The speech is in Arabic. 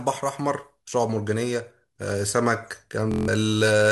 بحر أحمر شعاب مرجانية آه، سمك الكلام ده ال- آه،